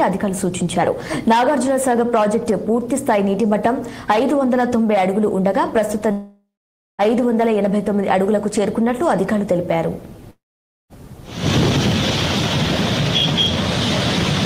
అధికారులు సూచించారు నాగార్జున సాగర్ ప్రాజెక్టు పూర్తి స్థాయి నీటి మట్టం ఐదు వందల తొంభై అడుగులు ఉండగా ప్రస్తుత ఐదు వందల ఎనభై తొమ్మిది అడుగులకు చేరుకున్నట్లు అధికారులు తెలిపారు